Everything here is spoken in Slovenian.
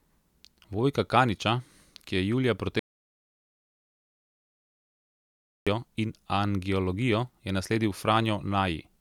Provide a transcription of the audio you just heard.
Vojka Kaniča, ki je julija protestno in angiologijo, je nasledil Franjo Naji.